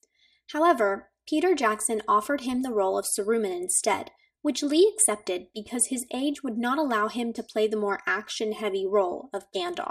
However, Peter Jackson offered him the role of Saruman instead, which Lee accepted because his age would not allow him to play the more action heavy role of Gandalf.